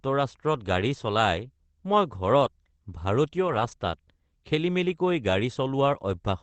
যুক্তৰাষ্ট্ৰত গাড়ী চলাই, মই ঘৰত, ভাৰতীয় ৰাস্তাত খেলিমেলিকৈ গাড়ী চলোৱাৰ অভ্যাসৰ